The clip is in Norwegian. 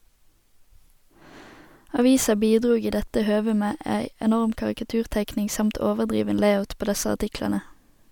Avisa bidrog i dette høvet med ei enorm karikaturteikning, samt overdriven layout, på desse artiklane.